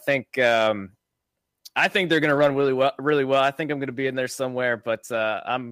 think um, I think they're going to run really well, really well. I think I'm going to be in there somewhere, but uh, I'm